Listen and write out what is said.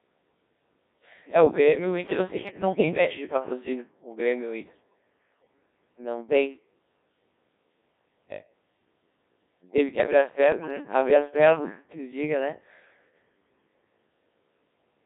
É, o Grêmio e o Inter, eu sei que eles não têm bet de patrocínio. O Grêmio e o Inter. Não tem. É, teve que abrir as pernas, né? Abrir as pernas, que se diga, né?